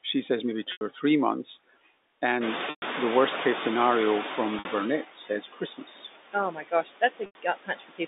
She says maybe two or three months. And the worst case scenario from Burnet says Christmas. Oh my gosh, that's a gut punch for people